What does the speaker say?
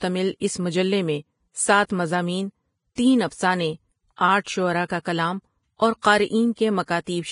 مشتمل اس مجلے میں سات مضامین، تین افسانے، آٹھ شعرا کا کلام اور قارئین کے مکاتیب